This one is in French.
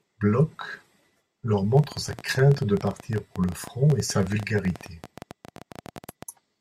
Bloch leur montre sa crainte de partir pour le front et sa vulgarité.